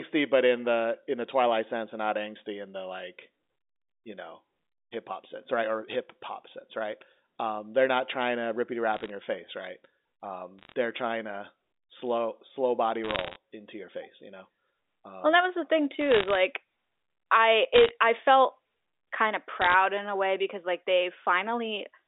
angsty, but in the in the Twilight sense, and not angsty in the like, you know, hip hop sense, right? Or hip hop sense, right? Um, they're not trying to rippity rap in your face, right? Um, they're trying to slow slow body roll into your face, you know. Um, well, that um, was the thing too. Is like, I it I felt kind of proud in a way because like they finally